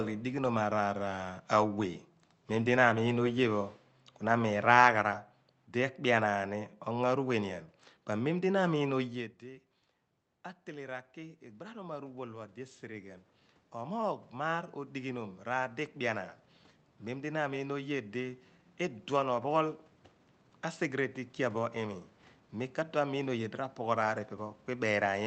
redi ghinoom araar a/we memdi na amiin oye pho na amiin raagh aara di ekpeenaan ni onge a iuwehnian oye di ateleraki igbaranoom aruwool pho odi esere ghain ni omoogh raar odighinom raar di ikpienaan meem di na amiin oye di idion opuughool a sigharaat ikia boo ni imi mi katue amiin oye di rapughoot raar pho ipe pho kuubeeraan imi